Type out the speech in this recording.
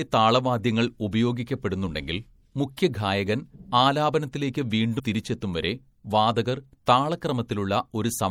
താളവാദ്യങ്ങൾ ഉപയോഗിക്കപ്പെടുന്നുണ്ടെങ്കിൽ, മുഖ്യഗായകൻ ആലാപനത്തിലേക്ക് വീണ്ടും തിരിച്ചെത്തുംവരെ, വാദകർ താളക്രമത്തിലുള്ള ഒരു